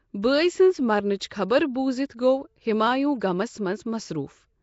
بٲے سنٛز مرنٕچ خبر بوزِتھ گوٚو ہمایوں غمس منٛز مَصروٗف۔